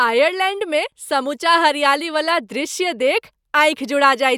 आयरलैण्डमे समूचा हरियालीवला दृश्य देखि आँखि जुड़ा जाइत